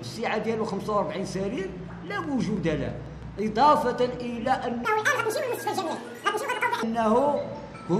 السعه ديالو 45 سرير لا وجود له اضافه الى انه الان غتمشيو للمستشفى الجامعي غتمشيو غتلقاو بانه